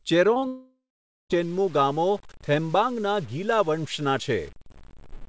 ચેરોંગ તાંગચેન્મુ ગામો થેમ્બાંગના ગીલા વંશના છે.